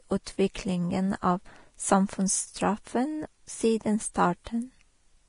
utviklingen av samfunnsstraffen siden starten.